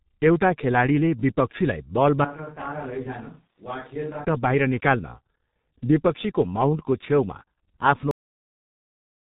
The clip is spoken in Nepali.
एउटा खेलाडीले विपक्षीलाई बलबाट टाढा लैजान वा खेलबाट बाहिर निकाल्न विपक्षीको माउन्टको छेउमा आफ्नो